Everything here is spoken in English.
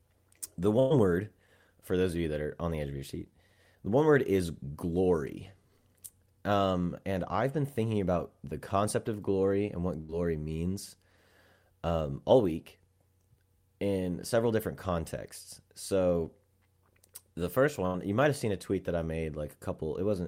the one word for those of you that are on the edge of your seat, the one word is glory. Um, and I've been thinking about the concept of glory and what glory means um, all week in several different contexts. So the first one, you might have seen a tweet that I made like a couple. It wasn't